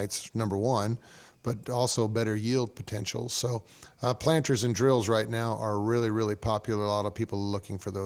nights. Number one, but also better yield potential. So uh, planters and drills right now are really really popular. A lot of people looking for those